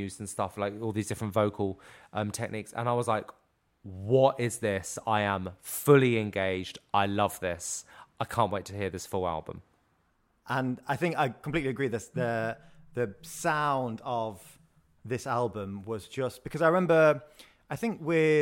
used and stuff like all these different vocal um, techniques and I was like what is this? I am fully engaged. I love this. I can't wait to hear this full album and I think I completely agree. This the the sound of this album was just because I remember, I think with